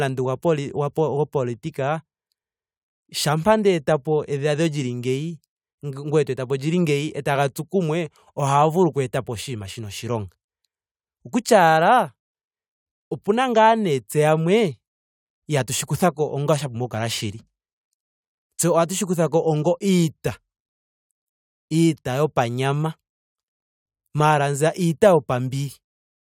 pamulandu gwa- go- gopolitika. shampa nda etapo edhiladhilo lili ngeyi. ngoye to etapo lili ngeyi. etaga tsu kumwe ohaga vulu okweetapo oshinima shina oshilonga. Okutya owala. opena ngaa nee tse yamwe ihatu shi kutha ko ngaashi sha pumbwa oku kala shili. Tse ohatu shi kutha ko onga iita. Iita yopanyama. maara mbyono iita yopambili.